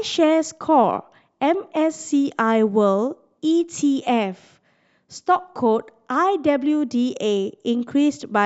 iShares Core M S C I World E T F stock code I W D A increased by